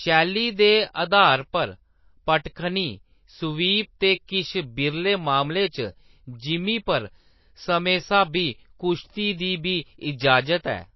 शैली दे आधार पर, पटखनी, स्वीप ते किश बिरले मामलें च जिमीं पर समें-स्हाबी कुश्ती दी बी इजाज़त ऐ।